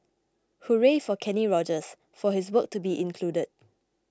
Hooray for Kenny Rogers for his work to be included